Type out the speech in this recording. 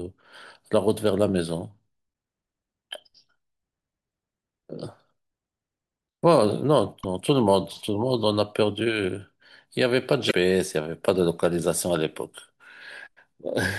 la route vers la maison. Bon, non, non, tout le monde, tout le monde en a perdu. Il n'y avait pas de GPS, il n'y avait pas de localisation à l'époque.